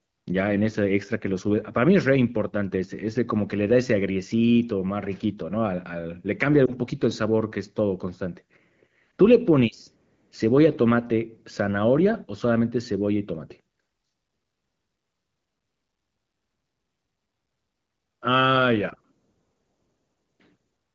ya en ese extra que lo sube, para mí es re importante ese, ese como que le da ese agriecito más riquito, ¿no? Al- al- le cambia un poquito el sabor que es todo constante. ¿Tú le pones cebolla, tomate, zanahoria o solamente cebolla y tomate? Ah, ya.